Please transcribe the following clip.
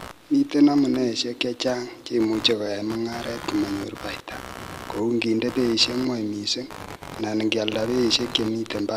Miten amuniesiek chechang, cheimuche koyai mung'aret komonyor baita, kou ingende beisiek gwony missing, anan ingialda beisiek che mibarak